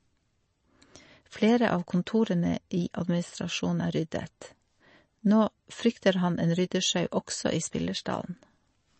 Flere av kontorene i administrasjonen er ryddet, nå frykter han en ryddesjau også i spillerstallen.